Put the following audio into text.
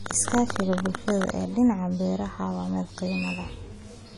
Iskaashiga bulshada ee dhinaca beeraha waa mid qiimo leh.